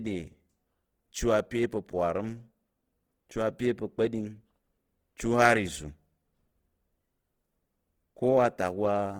dade chu ape pa̱ parəm, chu ape pa̱ kpa̱ɗing. chu har ìzun ko atak wa